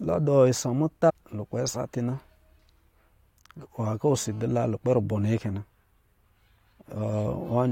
La dɔ isa muta lukpɛ sati na nwa kɔ̄ ɔ ‘si dɔ̄ lukpɛ rubɔ nnɛ kɛ na nwa